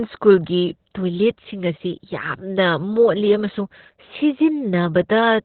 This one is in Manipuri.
ꯁ꯭ꯀꯨꯜꯒꯤ ꯇꯣꯏꯂꯦꯠꯁꯤꯡ ꯑꯁꯤ ꯌꯥꯝꯅ ꯃꯣꯠꯂꯤ ꯑꯃꯁꯨꯡ ꯁꯤꯖꯤꯟꯅꯕꯗ